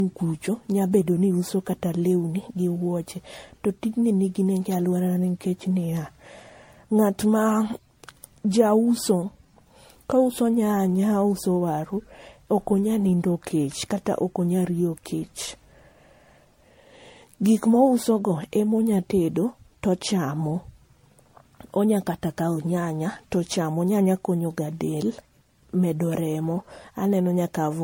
kucho, nyalo bedo ni uso kata lewni gi wuoche. To tijni nigi nengo e alworana nikech niya, ng'at ma jauso, kouso nyanya, ouso waru, ok onyal nindo kech, kata ok onyal riyo kech. Gik ma ouso go ema onyalo tedo to ochamo. Onyalo kata kawo nyanya to ochamo, nyanya konyo ga del medo remo. Aneno nyaka